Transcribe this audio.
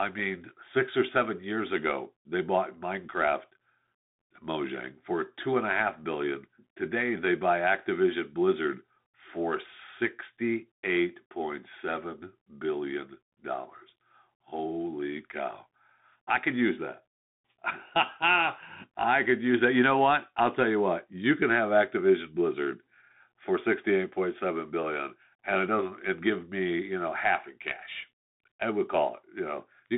I mean, six or seven years ago, they bought Minecraft Mojang for two and a half billion. Today, they buy Activision Blizzard for $68.7 billion. Holy cow. I could use that. I could use that. You know what? I'll tell you what. You can have Activision Blizzard for 68.7 billion and it doesn't it give me you know half in cash i would call it you know you